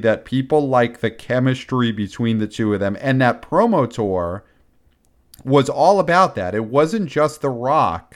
that people like the chemistry between the two of them and that promo tour was all about that. It wasn't just The Rock